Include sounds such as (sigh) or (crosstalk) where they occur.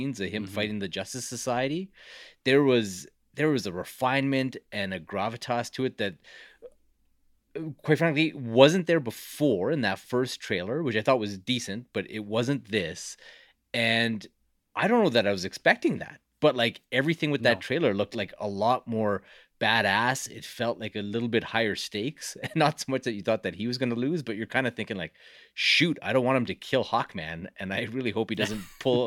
scenes of him mm-hmm. fighting the Justice Society, there was there was a refinement and a gravitas to it that quite frankly wasn't there before in that first trailer, which I thought was decent, but it wasn't this. And I don't know that I was expecting that, but like everything with no. that trailer looked like a lot more badass. It felt like a little bit higher stakes, and (laughs) not so much that you thought that he was going to lose, but you're kind of thinking like, shoot, I don't want him to kill Hawkman, and I really hope he doesn't pull